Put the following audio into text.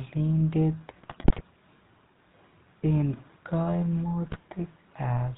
alindet en kaimutik ab